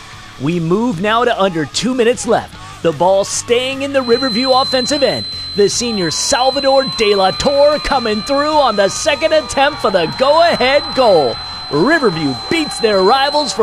We move now to under two minutes left. The ball staying in the Riverview offensive end. The senior Salvador De La Torre coming through on the second attempt for the go ahead goal. Riverview beats their rivals